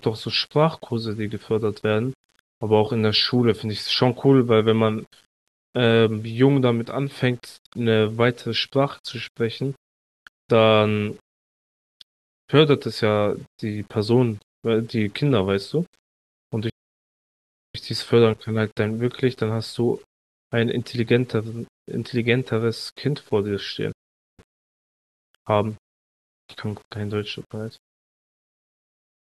auch so Sprachkurse, die gefördert werden, aber auch in der Schule finde ich es schon cool, weil wenn man ähm, jung damit anfängt, eine weitere Sprache zu sprechen, dann fördert es ja die Person, äh, die Kinder, weißt du? Und durch dieses Fördern kann halt dann wirklich, dann hast du ein intelligenteren, intelligenteres Kind vor dir stehen haben. Ich kann kein Deutsch, tut mir leid.